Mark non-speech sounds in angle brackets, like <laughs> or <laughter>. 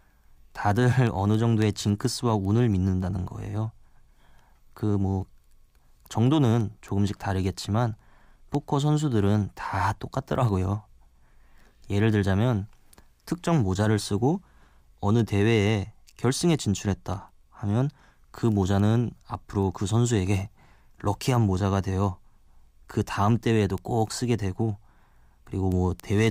다들 <laughs> 어느 정도의 징크스와 운을 믿는다는 거예요. 그 뭐 정도는 조금씩 다르겠지만 포커 선수들은 다 똑같더라고요. 예를 들자면 특정 모자를 쓰고 어느 대회에 결승에 진출했다 하면 그 모자는 앞으로 그 선수에게 럭키한 모자가 되어 그 다음 대회에도 꼭 쓰게 되고 그리고 뭐 대회